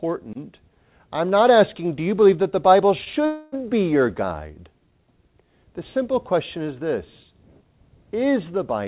important? I'm not asking, do you believe that the Bible should be your guide? The simple question is this Is the